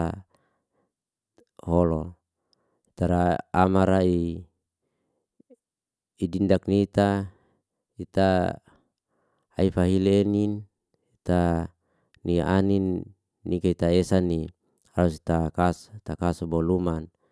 holo, tera amarai idindak nita, ita haifahil enin, ta nianin, ni nikita esanni. Halj tak'kas, takass boluman,